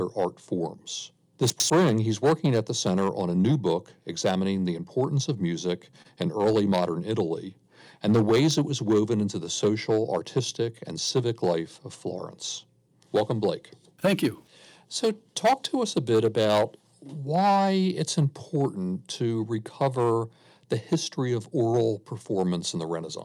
art forms. This spring, he's working at the center on a new book examining the importance of music in early modern Italy and the ways it was woven into the social, artistic, and civic life of Florence. Welcome, Blake. Thank you. So, talk to us a bit about why it's important to recover the history of oral performance in the Renaissance?